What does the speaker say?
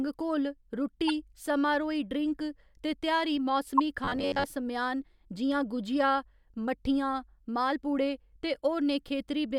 घोल, रुट्टी, समारोही ड्रिंक ते तेहारी मौसमी खाने दा समेआन जि'यां गुझिया, मट्ठियां, मालपूड़े ते होरनें खेतरी